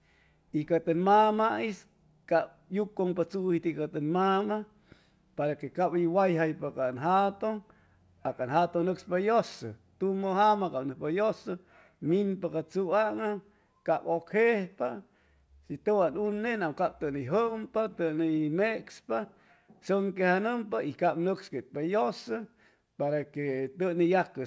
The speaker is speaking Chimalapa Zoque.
y ca tʉn mama'is cap yucʉŋpa chujiti ca tʉn mama para que cap hʉy wayjaypa can jatʉŋ a can jatʉŋ nʉcspa yʉsʉ tumʉ jama cap nʉcspahʉy yʉsʉ minpa ca tzuaŋam cap ʉcjejpa shi tʉwan unenam cap tʉn ni jʉmpa tʉn ni mecspa sʉnquejanʉmpa y cap nʉcsquetpa hʉy yʉsʉ para que tʉwan ni